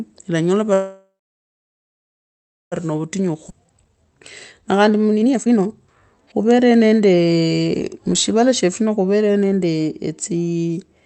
olanyola vari noovutinyu khuu. na khandi nanuyefu yino khuvere nendee mushivala shefu shino khuvere nendee